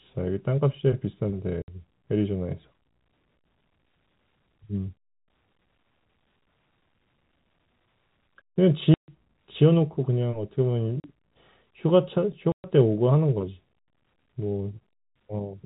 비싸. 여기 땅값이 비싼데 여기 애리조나에서. 음. 그냥 집 지어놓고 그냥 어떻게 보면 휴가차 휴가 때 오고 하는 거지. 뭐 어.